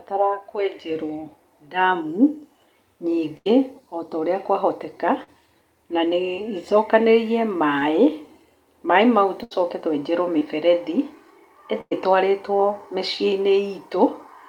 kwenjerwo ndamu nyingĩ o taũrĩa kwahoteka, icokanĩrĩrie maaĩ, maaĩ mau tũcoke twenjerwo mĩberethi, ĩthiĩ ĩtwarĩtwo mĩciĩ-inĩ itũ,